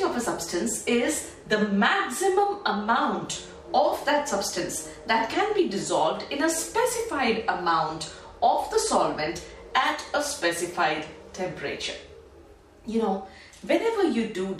of a substance is the maximum amount of that substance that can be dissolved in a specified amount of the solvent at a specified temperature. You know, whenever you do